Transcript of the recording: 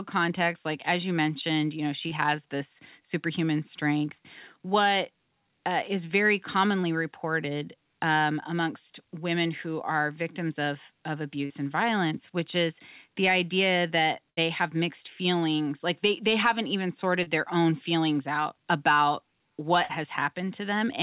context like as you mentioned you know she has this superhuman strength What uh, is very commonly reported um, amongst women who are victims of of abuse and violence, which is the idea that they have mixed feelings, like they they haven't even sorted their own feelings out about what has happened to them